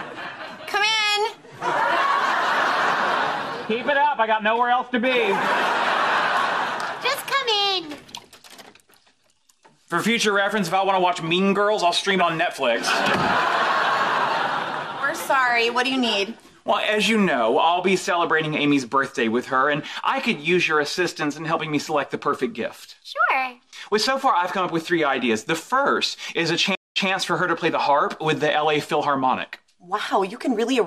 Come in! Keep it up, I got nowhere else to be. Just come in. For future reference, if I want to watch Mean Girls, I'll stream on Netflix. We're sorry. What do you need? Well, as you know, I'll be celebrating Amy's birthday with her, and I could use your assistance in helping me select the perfect gift. Sure. Well, so far I've come up with three ideas. The first is a chance for her to play the harp with the LA Philharmonic. Wow, you can really